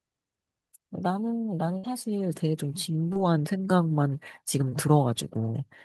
나는, 나는 사실 되게 좀 진보한 생각만 지금 들어가지고,